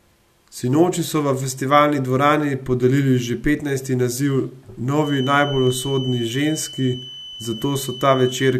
Sinoči so v Festivalni dvorani podelili že petnajsti naziv novi najbolj usodni ženski, zato so ta večer